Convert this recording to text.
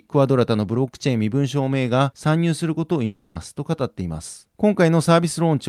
クアドラタのブロックチェーン身分証明が参入することを意ますと語っています。今回のサービスローンチ